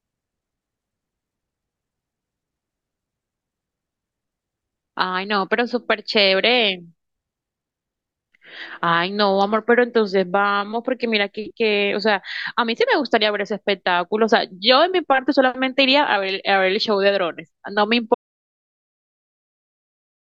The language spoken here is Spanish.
Ay, no, pero súper chévere. Ay, no, amor, pero entonces vamos, porque mira que, que, o sea, a mí sí me gustaría ver ese espectáculo, o sea, yo en mi parte solamente iría a ver, a ver el show de drones, no me importa